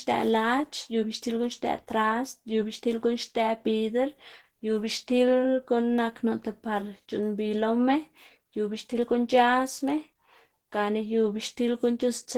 xdëꞌ lac̲h̲, yu bixtil guꞌn xdëꞌ trasd, yu bixtil guꞌn xdëꞌ bidr, yu bixtil guꞌn nak noꞌnda par c̲h̲uꞌnn mbi loma, yu bixtil guꞌn c̲h̲asma gana yu bixtil guꞌn c̲h̲uꞌnnstsiꞌn